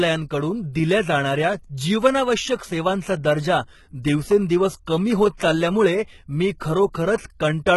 कार्यालयांकडून दिल्या जाणाऱ्या जीवनावश्यक सेवांचा दर्जा दिवसेंदिवस कमी होत चालल्यामुळे मी खरोखरच कंटाळून